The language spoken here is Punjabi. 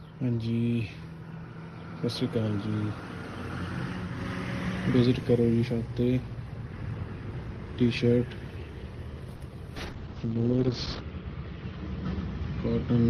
ਹਾਂਜੀ ਸਤਿ ਸ਼੍ਰੀ ਅਕਾਲ ਜੀ ਵਿਜ਼ਿਟ ਕਰੋ ਜੀ ਸ਼ਾਪ ਤੇ ਟੀ-ਸ਼ਰਟ ਲੋਅਰਸ ਕਾਟਨ